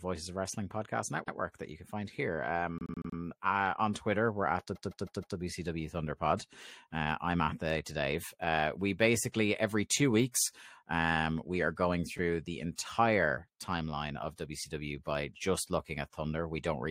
Voices of Wrestling podcast network that you can find here. Um, on Twitter, we're at WCW Thunderpod. Uh, I'm at the to Dave. Uh, we basically every two weeks um, we are going through the entire timeline of WCW by just looking at Thunder. We don't really